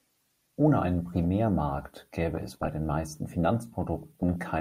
Ohne einen Primärmarkt gäbe es bei den meisten Finanzprodukten keinen